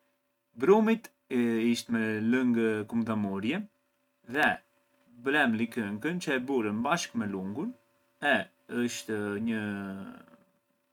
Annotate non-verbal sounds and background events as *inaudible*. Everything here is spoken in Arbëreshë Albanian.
Brumit ish me lëng kumdhamurje dhe blemë likënkën çë e burëm bashkë me lungun e është një *hesitation*